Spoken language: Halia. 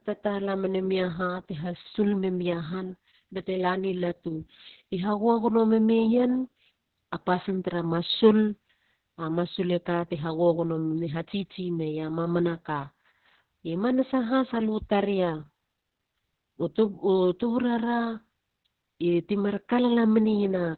tatala mena mia han. ti hasul mena mia ha ti hasul menamia han bate lani latu. I hagoagono memeien a pasin tara masul. a masul e ka te hagoagono me hatsitsi memeia mamanaka. i manasa has a lu tareia u tuburara e ti mar kala menien a